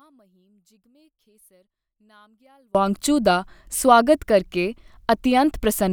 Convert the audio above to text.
ਮਹਾਮਹਿਮ ਜਿਗਮੇ ਖੇਸਰ ਨਾਮਗਯਾਲ ਵਾਂਗਚੁਕ ਦਾ ਸੁਆਗਤ ਕਰਕੇ ਅਤਿਅੰਤ ਪ੍ਰਸੰਨਤਾ